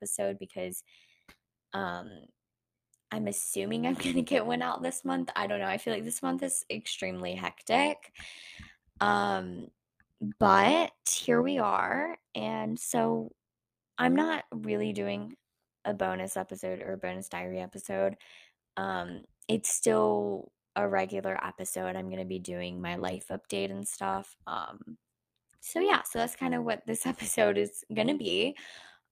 episode because um I'm assuming I'm going to get one out this month. I don't know. I feel like this month is extremely hectic. Um but here we are and so I'm not really doing a bonus episode or a bonus diary episode. Um it's still a regular episode. I'm going to be doing my life update and stuff. Um so yeah, so that's kind of what this episode is going to be.